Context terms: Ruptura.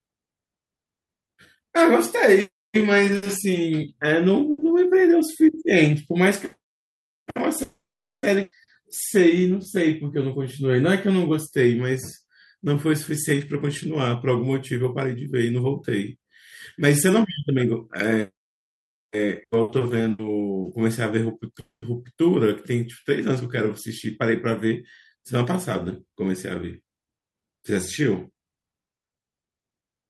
Ah, gostei. Mas assim, é, não, não me prendeu o suficiente. Por mais que é uma série. sei, não sei porque eu não continuei. Não é que eu não gostei, mas não foi suficiente para continuar. Por algum motivo eu parei de ver e não voltei. Mas você não viu também. é, eu tô vendo, comecei a ver Rup- Ruptura, que tem tipo, três anos que eu quero assistir, parei pra ver semana passada, comecei a ver. Você assistiu?